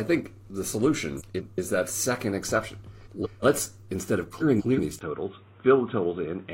think the solution is that second exception. Let's, instead of clearing these totals, fill the totals in